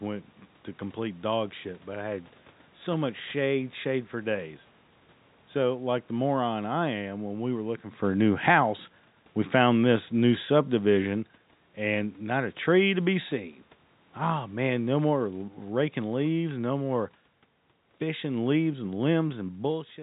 went to complete dog shit, but I had so much shade, shade for days. So, like the moron I am, when we were looking for a new house, we found this new subdivision and not a tree to be seen. Ah, oh, man, no more raking leaves, no more fishing leaves and limbs and bullshit